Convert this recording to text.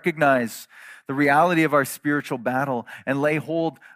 recognize the reality of our spiritual battle and lay hold